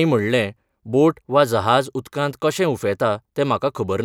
म्हणलें, बोट वा जहाज उदकांत कशें उफेंता तें म्हाका खबर